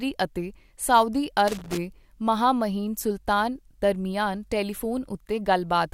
ਅਤੇ ਸਊਦੀ ਅਰਬ ਦੇ ਮਹਾਮਹਿਮ ਸੁਲਤਾਨ ਦਰਮਿਆਨ ਟੈਲੀਫ਼ੋਨ ਉੱਤੇ ਗੱਲਬਾਤ